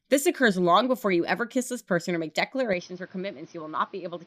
This occurs long before you ever kiss this person or make declarations or commitments you will not be able to